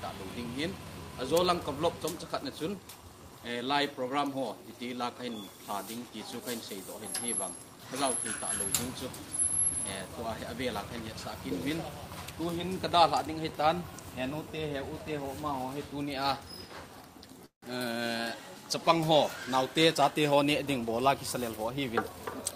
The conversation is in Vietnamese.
tạ lô đinh hiến à do lăng cầm lộc trong chắc khát là chun Ờ, lai program ho ti ti la khain tha ding ti chu khain sei do hin hi bang rau thi ta lo ding chu e to a ave la khain he sa kin win tu hin kada la ding he tan he no te he u te ho ma ho he tu ni a chapang ho nau te cha te ho ne ding bo la ki salel ho hi win